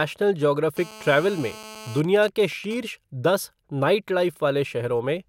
national geographic travel में दुनिया के शीर्ष दस नाइटलाइफ़ वाले शहरों में